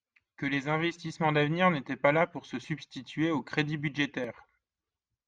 que les investissements d’avenir n’étaient pas là pour se substituer aux crédits budgétaires.